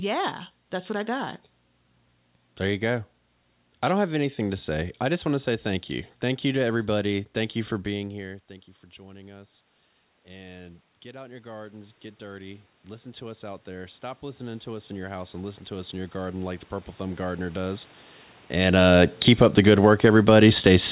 yeah, that's what I got. There you go. I don't have anything to say. I just want to say thank you. Thank you to everybody. Thank you for being here. Thank you for joining us. And get out in your gardens, get dirty, listen to us out there. Stop listening to us in your house and listen to us in your garden like the Purple Thumb Gardener does. And uh, keep up the good work, everybody. Stay